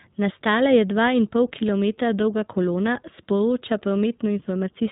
Nastala je dva in pol kilometra dolga kolona, sporoča prometnoinformacijski